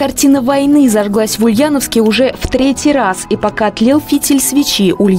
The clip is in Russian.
картина войны зажглась в Ульяновске уже в третий раз. И пока тлел фитиль свечи,